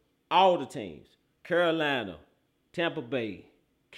all the teams. Carolina, Tampa Bay,